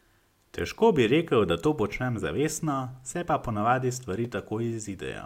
Težko bi rekel, da to počnem zavestno, se pa ponavadi stvari tako izidejo.